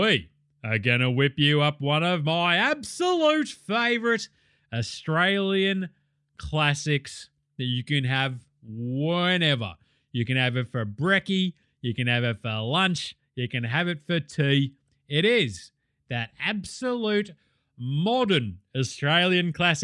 we are going to whip you up one of my absolute favourite Australian classics that you can have whenever. You can have it for brekkie, you can have it for lunch, you can have it for tea. It is that absolute modern Australian classic.